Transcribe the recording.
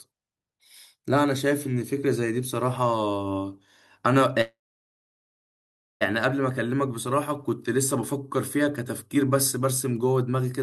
لا انا شايف ان فكره زي دي بصراحه انا يعني قبل ما اكلمك بصراحه كنت لسه بفكر فيها كتفكير بس برسم جوه دماغي كده